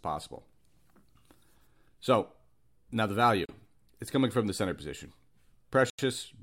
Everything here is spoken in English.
possible. So now the value, it's coming from the center position. Precious,